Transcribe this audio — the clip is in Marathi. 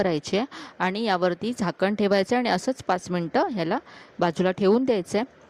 करायची आणि यावरती झाकण ठेवायचं आहे आणि असंच पाच मिनटं ह्याला बाजूला ठेवून द्यायचं आहे